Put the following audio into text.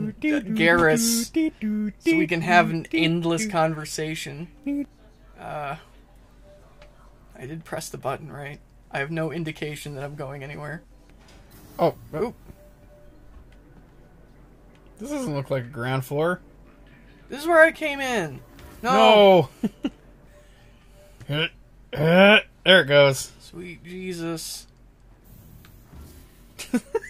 Garrus so we can have an endless conversation. Uh, I did press the button, right? I have no indication that I'm going anywhere. Oh, oh. This doesn't look like a ground floor. This is where I came in. No. no. there it goes. Sweet Jesus.